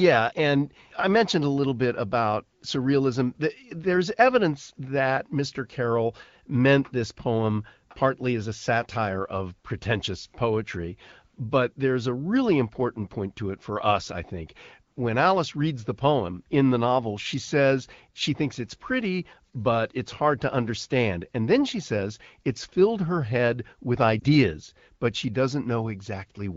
Yeah. And I mentioned a little bit about surrealism. There's evidence that Mr. Carroll meant this poem partly as a satire of pretentious poetry, but there's a really important point to it for us, I think. When Alice reads the poem in the novel, she says she thinks it's pretty, but it's hard to understand. And then she says it's filled her head with ideas, but she doesn't know exactly